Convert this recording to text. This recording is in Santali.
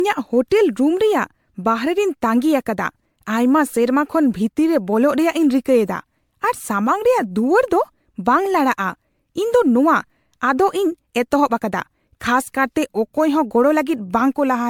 ᱤᱧᱟᱹᱜ ᱦᱳᱴᱮᱞ ᱨᱩᱢ ᱨᱮᱭᱟᱜ ᱵᱟᱦᱨᱮ ᱨᱮᱧ ᱛᱟᱺᱜᱤ ᱟᱠᱟᱫᱟ ᱟᱭᱢᱟ ᱥᱮᱨᱢᱟ ᱠᱷᱚᱱ ᱵᱷᱤᱛᱤᱨ ᱨᱮ ᱵᱚᱞᱚᱜ ᱨᱮᱭᱟᱜ ᱤᱧ ᱨᱤᱠᱟᱹ ᱮᱫᱟ, ᱟᱨ ᱥᱟᱢᱟᱝ ᱨᱮᱭᱟᱜ ᱫᱩᱣᱟᱹᱨ ᱫᱚ ᱵᱟᱝ ᱞᱟᱲᱟᱜᱼᱟ !ᱤᱧ ᱫᱚ ᱱᱚᱶᱟ ᱟᱫ ᱤᱧ ᱮᱛᱚᱦᱚᱵ ᱟᱠᱟᱫᱟ, ᱠᱷᱟᱥ ᱠᱟᱨᱛᱮ ᱚᱠᱚᱭ ᱦᱚᱸ ᱜᱚᱲᱚ ᱞᱟᱹᱜᱤᱫ ᱵᱟᱝᱠᱚ ᱞᱟᱦᱟ